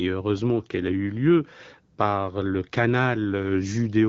et heureusement qu'elle a eu lieu par le canal euh,